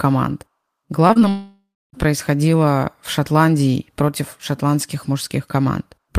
команд. Главным происходило в Шотландии против шотландских мужских команд.